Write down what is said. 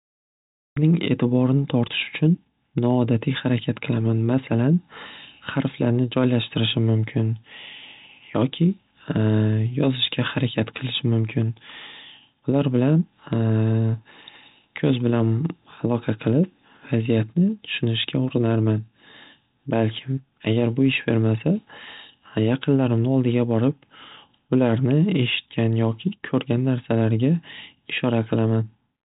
Odamlarni e'tiborini tortish uchun noodatiy harakat qilaman. Masalan xarflarni joylashtirishim mumkin yoki yozishga harakat qilishim mumkin, ular bilan ko'z bilan aloqa qilib vaziyatni tushunishga urinarman balkim. Agar bu ish bermasa yaqinlarimni oldiga borib ularni eshitgan yoki ko'rgan narsalariga ishora qilaman.